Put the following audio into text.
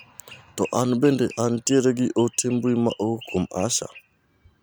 To an bende an tiere gi ote mbui ma owuok kuom Asha?